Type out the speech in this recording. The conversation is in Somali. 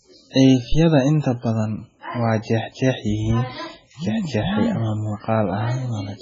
Cidhifyada inta badan waa jeexjeexan yihiin, la jeexjeexay, ama muuqaal ahaan waa la